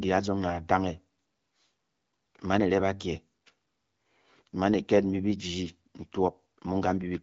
udi aʒong atauge. man eve bakyie e m'a'n eket mbi-bi-ji ntwob n'mung ka'mbi bi